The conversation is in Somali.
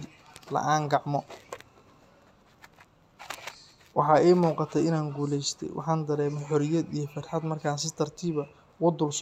la’aan gacmo. Waxa ii muuqatay inaan guulaystay. Waxaan dareemay xorriyad iyo farxad markaan si tartiib ah ugu dul